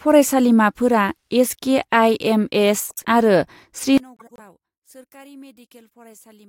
फरायसालिमाफोरा S K I M S आरो श्रीनगरआव सोरखारि मेडिकेल फरायसालिमा